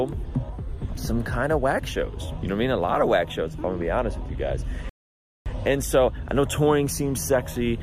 some kind of whack shows. You know what I mean? A lot of whack shows, if I'm gonna be honest with you guys. And so I know touring seems sexy.